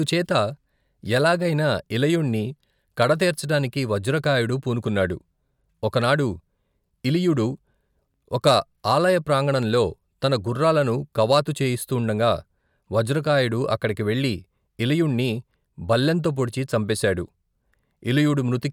అందుచేత, ఎలాగైనా ఇలయుణ్ణి కడతేర్చటానికి వజ్రకాయుడు పూనుకున్నాడు, ఒకనాడు ఇలియుడు ఒక ఆలయప్రాంగణంలో, తన గుఱ్ఱాలను కవాతు చేయిస్తుండగా, వజ్రకాయుడు అక్కడికి వెళ్లి ఇలియుణ్ణి బల్లెంతో పొడిచి చంపేశాడు, ఇలియుడు మృతికి